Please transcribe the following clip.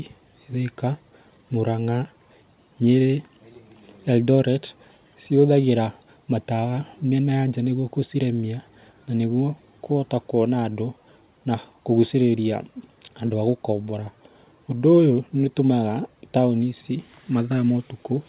Thĩka, Mũranga, Nyĩrĩ, Eldoret, cihũthagĩra matawa mĩena ya nja nĩguo gũciremia na nĩguo kũhota kuona andũ na kũgucĩrĩria andũ a gũkombora. Ũndũ ũyũ nĩũtũmaga taũni ici mathaa ma ũtukũ,